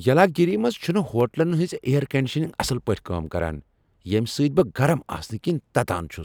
یلاگیری منٛز چھنہٕ ہوٹلن ہنز اییر کنڈیشنگ اصل پٲٹھۍ کٲم کران ییٚمہ سۭتۍ بہٕ گرم آسنہٕ کِنہِ تتان چھس۔